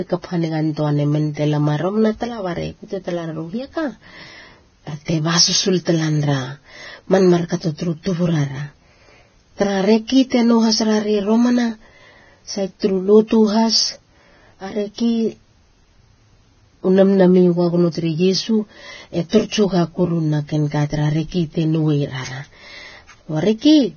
kap hanigantoa nemen. Te lama. romana tala brei kute tala reru hiaka barte ba susul tala nare man markato turu tuburara. Tara reki te nou haserara romana. sait turu lotu has. a reki u namnamei u goagono tere iesu. e tor tsuga korunena ken ka tara reki te hueier ara. A reki.